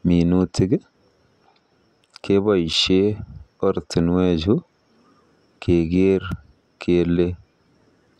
minutik keboisie ortinwechu keker kele